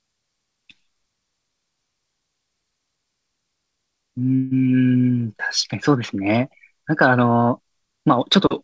うーん。確かにそうですね。なんかあの、まあちょっと